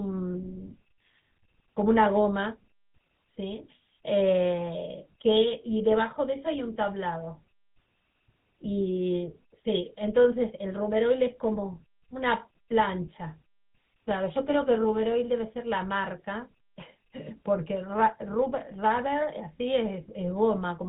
un, como una goma, ¿sí? Eh, que, y debajo de eso hay un tablado. Y sí, entonces el Ruberoil es como una plancha. Claro, yo creo que Ruberoil debe ser la marca, porque ra- rub- rubber así es, es goma, como